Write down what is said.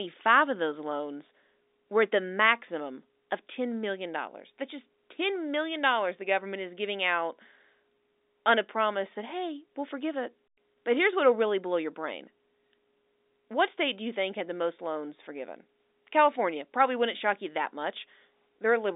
of those loans were at the maximum of $10 million. That's just $10 million the government is giving out on a promise that, hey, we'll forgive it. But here's what will really blow your brain. What state do you think had the most loans forgiven? California probably wouldn't shock you that much. They're a liberal